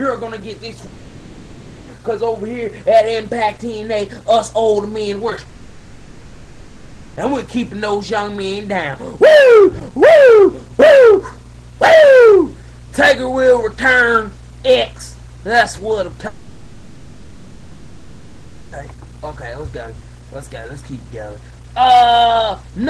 You're gonna get this Cause over here at Impact TNA, us old men, we're and we're keeping those young men down. Woo! Woo! Woo! Woo! Taker will return X. That's what I'm talking okay, okay, let's go. Let's go, let's keep going. Uh,